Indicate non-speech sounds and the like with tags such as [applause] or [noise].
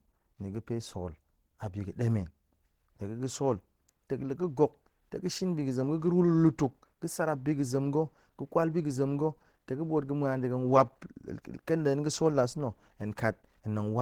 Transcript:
na̱ ga̱pe sol a bi ga̱ ɗemen. la ga̱ ga̱ sol, dok la ga̱ gok, tong ga̱ shin bi ga̱ zem ga̱, ga̱ ru lutuk ga̱ sarap bi ga̱ zem ga̱, ga̱ kwal biga̱ zem ga̱, tong ga̱ ɓot ɗe ga̱n muan ɗe ga̱n wap [hesitation] ƙen hen ga̱ sol ɗa̱sa̱na̱ hen kat hen [unintelligible]